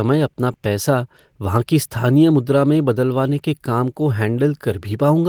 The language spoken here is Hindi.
समय अपना पैसा वहाँ की स्थानीय मुद्रा में बदलवाने के काम को हैंडल कर भी पाऊंगा